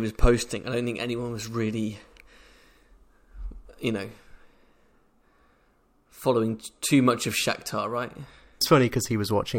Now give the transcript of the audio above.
was posting. I don't think anyone was really, you know, following too much of Shakhtar, right? It's funny because he was watching